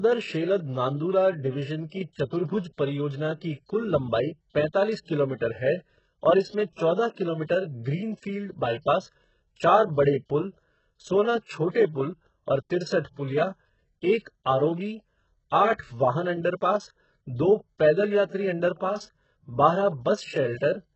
Shelad Nandura division की चतुर्भुज परियोजना की कुल लंबाई पैंतालीस किलोमीटर है और इसमें चौदह किलोमीटर ग्रीनफ़ील्ड बाईपास, चार बड़े पुल, सोलह छोटे पुल और तिरसठ पुलिया, एक आरओबी, आठ वाहन अंडरपास, दो पैदल यात्री अंडरपास, बारह बस शेल्टर